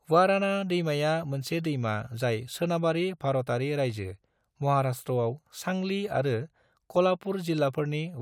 वाराना दैमाया मोनसे दैमा जाय सोनाबारि भारतयारि रायजो महाराष्ट्रआव सांली आरो कोल्हापुर जिल्लाफोरनि